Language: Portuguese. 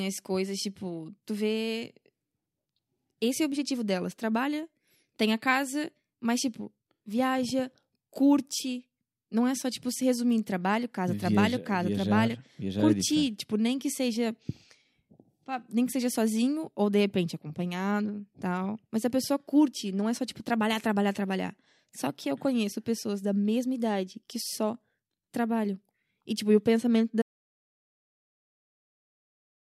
as coisas, tipo, tu vê. Esse é o objetivo delas. Trabalha, tem a casa, mas, tipo, viaja, curte, não é só, tipo, se resumir em trabalho, casa, Viaja, trabalho, casa, viajar, trabalho. Viajar é curtir, tipo, nem que seja. Nem que seja sozinho ou de repente acompanhado tal. Mas a pessoa curte, não é só, tipo, trabalhar, trabalhar, trabalhar. Só que eu conheço pessoas da mesma idade que só trabalham. E, tipo, e o pensamento delas,